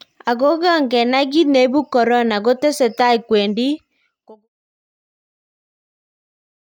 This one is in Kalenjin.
Okong kenai kit neipu corona, kotesetai kwendi kokonech moet.